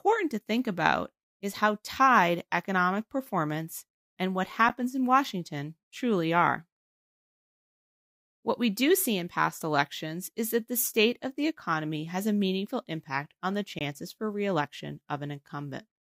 important to think about is how tied economic performance and what happens in Washington truly are. What we do see in past elections is that the state of the economy has a meaningful impact on the chances for reelection of an incumbent.